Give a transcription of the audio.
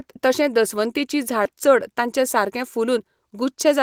तशें दसवंतीचीं झाडां चड तांचे सारकें फुलून गुच्छे